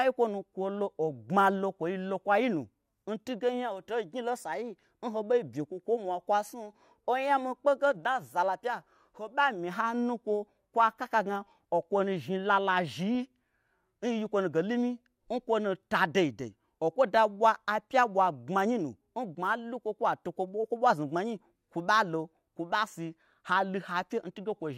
n kwonu to ogbma lo kwoi lo kwa yinu ntunge nyaho tei gnyilo nsai n ho ɓei bye kwo kwoi mwa kwa snu. O nya mikpe ge dna n zala pya hoɓa myi hanu kwo kwa kakagna okwonu zhni lala zhii n yi'yi kwonu ge lumyi n kwonu ta deidei okwoda ɓwa opya ɓwa gbmanyi nu n gbma lukwo kwa to kwo. kwo ɓwa znu gbmanyi kwo ɓalo kwo ɓasi halu ha pye ntunge kwo